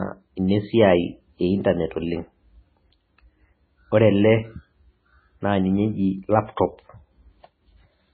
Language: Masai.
inesiai e Internet oleng. Ore ele, naa ninye eji laptop